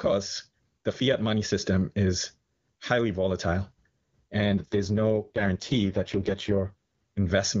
because the fiat money system is highly volatile and there's no guarantee that you'll get your investment